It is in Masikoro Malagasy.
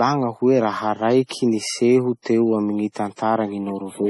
hoe raha raiky niseho teo amy gny tantaran'i Norvezy?